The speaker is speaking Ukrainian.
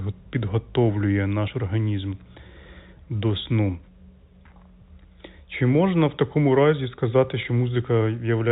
підготовлює наш організм до сну. Чи можна в такому разі сказати, що музика є